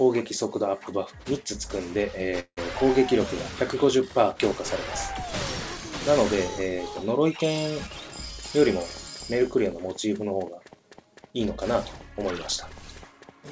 攻撃速度アップバフ3つつくんで、えー、攻撃力が150%強化されますなので、えーと、呪い剣よりもメルクリアのモチーフの方がいいのかなと思いました